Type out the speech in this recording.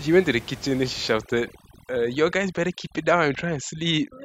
she went to the kitchen then she shouted uh y'all guys better keep it down I'm trying to sleep